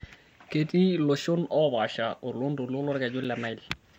Keetii looshon oopaasha oloontoluo lolkeju le Nile